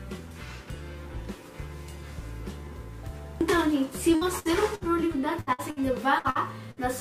Então, gente, se você não comprou o livro da Taça ainda, vai lá na